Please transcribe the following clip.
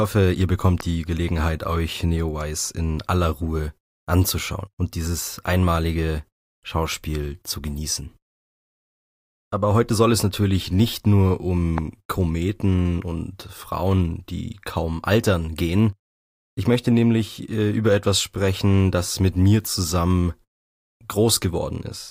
hoffe, ihr bekommt die Gelegenheit, euch Neowise in aller Ruhe anzuschauen und dieses einmalige Schauspiel zu genießen. Aber heute soll es natürlich nicht nur um Kometen und Frauen, die kaum altern, gehen. Ich möchte nämlich äh, über etwas sprechen, das mit mir zusammen groß geworden ist.